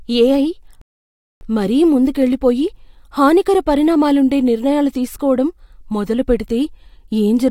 AI మరీ ముందుకెళ్ళిపోయి, హానికర పరిణామాలుండే నిర్ణయాలు తీసుకోవడం మొదలుపెడితే ఏం